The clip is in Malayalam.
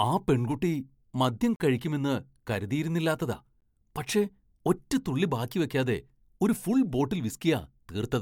ആ പെൺകുട്ടി മദ്യം കഴിക്കുമെന്ന് കരുതിയിരുന്നില്ലാത്തതാ, പക്ഷേ ഒറ്റ തുള്ളി ബാക്കി വെക്കാതെ ഒരു ഫുൾ ബോട്ടിൽ വിസ്കിയാ തീർത്തത്!